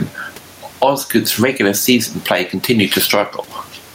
Osgood's regular season play continued to struggle.